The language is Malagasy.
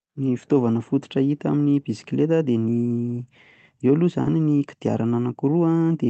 Ny fitaovana fototra hita amin'ny bisikileta an, dia ny, eo aloha izany ny kodiarana anakiroa dia